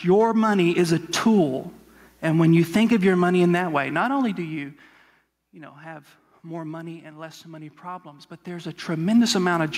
Your money is a tool. And when you think of your money in that way, not only do you, you know, have more money and less money problems, but there's a tremendous amount of